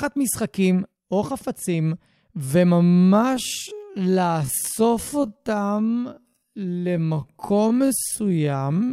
משחקים או חפצים וממש לאסוף אותם למקום מסוים,